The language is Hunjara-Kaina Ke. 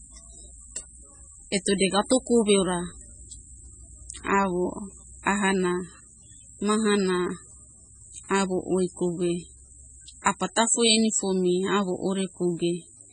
eto degato kove ora awo aha na maha na awo oi kove apa tafo enifo mi awo ore kouge